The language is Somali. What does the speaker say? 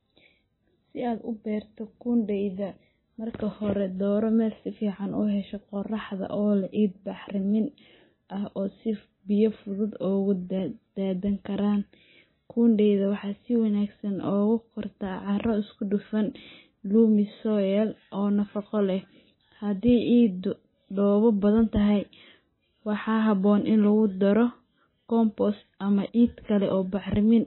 Si aad u beerto kundeyda, marka hore dooro meel si fiican u hesha qorraxda oo leh ciid bacrin ah oo biyo si fudud uga daadan karaan. Kundeydu waxay si wanaagsan ugu kortaa carro isku dhafan loamy soil oo nafaqo leh. Haddii ciiddu dhoobo badan tahay, waxaa habboon in lagu daro compost ama ciid kale oo bacrin